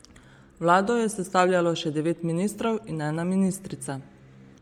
Vlado je sestavljalo še devet ministrov in ena ministrica.